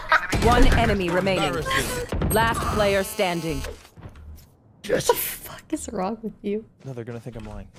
One enemy remaining. Last player standing. What the fuck is wrong with you? No, they're gonna think I'm lying.